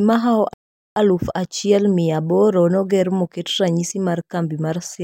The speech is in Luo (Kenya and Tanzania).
mahao aluf achiel mia aboro noger moket ranyisi mar kambi ma